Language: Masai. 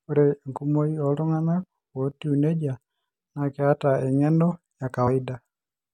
ore enkumoi ooltunganak ootiu nejia naa keeta engeno e kawaida.